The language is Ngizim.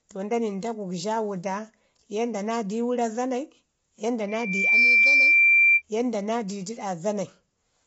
to nda nai nda gugza wuda yanda na di wura zanai, yanda naa di ami zanai, yanda naa di daɗa zanai,